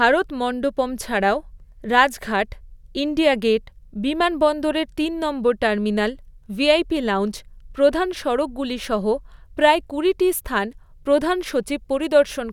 ভারত মন্ডপম ছাড়াও Rajghat, India Gate, বিমানবন্দরের তিন নম্বর টার্মিনাল, ভিআইপি লাউঞ্জ, প্রধান সড়কগুলি সহ প্রায় কুড়িটি স্থান প্রধান সচিব পরিদর্শন